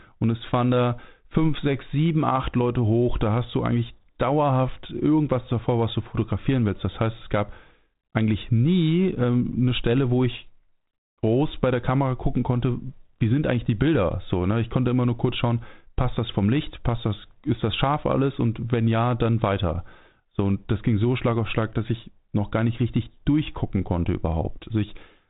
und es fahren da fünf, sechs, sieben, acht Leute hoch, da hast du eigentlich dauerhaft irgendwas davor, was du fotografieren willst. Das heißt, es gab eigentlich nie ähm, eine Stelle, wo ich groß bei der Kamera gucken konnte, wie sind eigentlich die Bilder so. Ne? Ich konnte immer nur kurz schauen, passt das vom Licht, passt das, ist das scharf alles und wenn ja, dann weiter. So, und das ging so Schlag auf Schlag, dass ich noch gar nicht richtig durchgucken konnte überhaupt. Also ich